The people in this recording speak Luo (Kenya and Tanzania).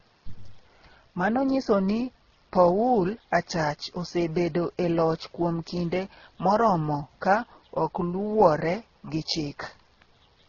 Mano nyiso ni Poul Achach osebedo e loch kuom kinde moromo ka okluwore gi chik.